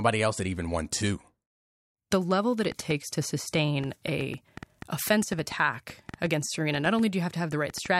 Nobody else had even won two. The level that it takes to sustain a offensive attack against Serena, not only do you have to have the right